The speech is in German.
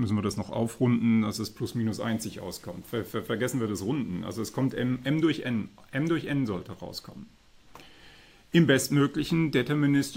müssen wir das noch aufrunden, dass es plus minus einzig auskommt. Ver ver vergessen wir das Runden. Also es kommt m, m durch n. m durch n sollte rauskommen. Im bestmöglichen deterministisch